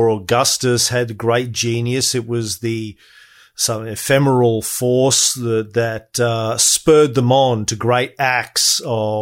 Augustus had great genius, it was the some ephemeral force that, that uh, spurred them on to great acts of